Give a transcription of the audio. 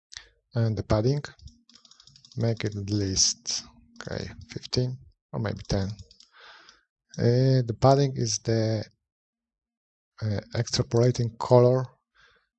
and the padding make it at least okay 15 or maybe 10 uh, the padding is the uh, extrapolating color